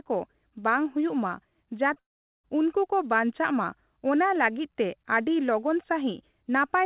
ᱠᱚ ᱵᱟᱝ ᱦᱩᱭᱩᱜ ᱢᱟ ᱾ ᱡᱟᱛᱮ ᱩᱱᱠᱩ ᱠᱚ ᱵᱟᱧᱪᱟᱜ ᱢᱟ ᱚᱱᱟ ᱞᱟᱹᱜᱤᱫ ᱛᱮ ᱟᱹᱰᱤ ᱞᱚᱜᱚᱱ ᱥᱟᱺᱦᱤᱡ ᱱᱟᱯᱟᱭ